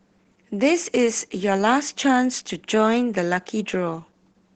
this is your last chance to join the lucky draw